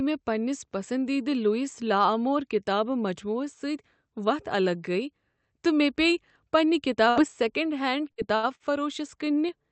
مےٚ پنٛنس پسندیدٕ لوئس لا آمور کتابہٕ مجموعس سۭتۍ وتھ الگ گٔیہ تہ مےٚ پیٚیہ پننہ کتابہٕ سیکنٛڈ ہینڈ کتاب فروشس کٕننہ،